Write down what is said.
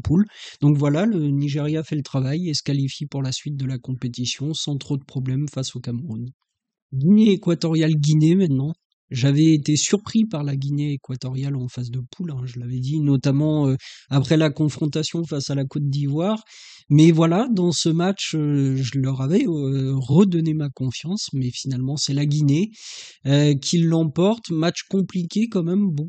poule. Donc voilà, le Nigeria fait le travail et se qualifie pour la suite de la compétition sans trop de problèmes face au Cameroun. Guinée équatoriale Guinée maintenant, j'avais été surpris par la Guinée équatoriale en face de poule, hein, je l'avais dit, notamment après la confrontation face à la Côte d'Ivoire. Mais voilà, dans ce match, je leur avais redonné ma confiance, mais finalement c'est la Guinée qui l'emporte. Match compliqué quand même, beaucoup